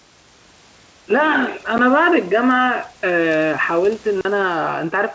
لا انا بعد الجامعه آه، حاولت ان انا انت عارف